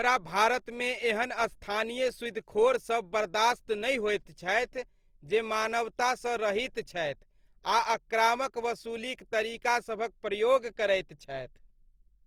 भारतमे एहन स्थानीय सूदिखोर सब बर्दाश्त नहि होइत छथि जे मानवतासँ रहित छथि आ आक्रामक वसूलीक तरीका सभक प्रयोग करैत छथि।